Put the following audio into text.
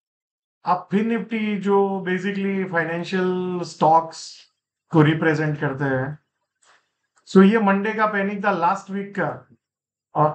आप फिर निफ्टी जो बेसिकली फाइनेंशियल स्टॉक्स को रिप्रेजेंट करते हैं सो so, ये मंडे का पैनिक था लास्ट वीक का